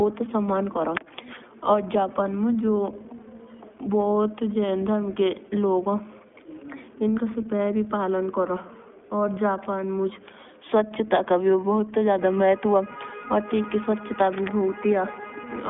भुता समान कोसिन जापान मुंज जेन धर्म के लोग हो।